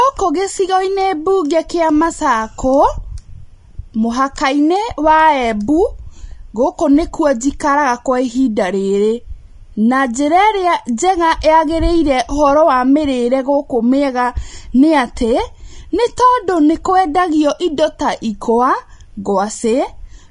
Gũkũ gĩcigo mbunge-inĩ kĩa macakũ mũhaka-inĩ wa embu gũkũ nĩkwo njikaraga kwa ihinda rĩrĩ na njĩra ĩrĩa njega yagĩrĩire ũhoro wa mĩrĩre gũkũ mĩega nĩ atĩ nĩtondũ nĩkwendagio indo ta ikwa ngwaci,